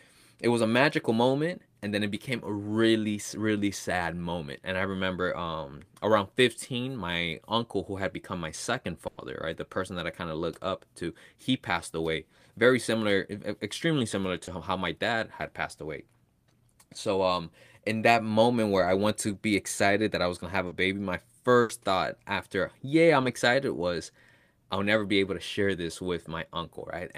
it was a magical moment and then it became a really really sad moment and i remember um, around 15 my uncle who had become my second father right the person that i kind of look up to he passed away very similar extremely similar to how my dad had passed away so um in that moment where i want to be excited that i was gonna have a baby my first thought after "Yay, i'm excited was I'll never be able to share this with my uncle, right?